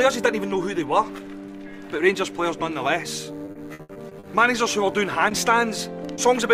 Players who didn't even know who they were, but Rangers players nonetheless. Managers who are doing handstands, songs about